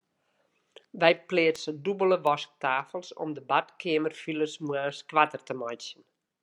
Wy pleatse dûbelde wasktafels om de badkeamerfiles moarns koarter te meitsjen.